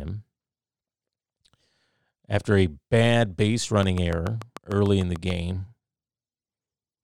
him. After a bad base running error early in the game,